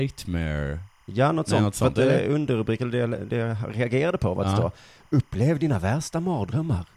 Nightmare. Ja, något sånt. Nej, något sånt. För att eh, underrubriken, det, jag reagerade på var att ja. det står Upplev dina värsta mardrömmar.